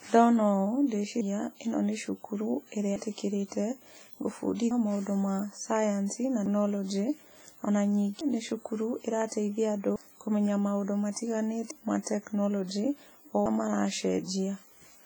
Ndona ũũ, ndĩciragia ĩno nĩ cukuru, ĩrĩa ĩtĩkĩrĩte gũbundithia maũndũ ma science na tekinoronjĩ, ona ningĩ nĩ cukuru ĩrateithia andũ kũmenya maũndũ matiganĩte matekinoronjĩ o maracenjia.